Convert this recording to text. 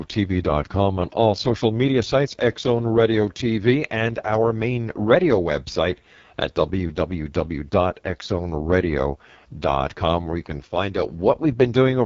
xzoneradiotv.com on all social media sites, Zone Radio TV, and our main radio website at www.xzoneradio.com, where you can find out what we've been doing over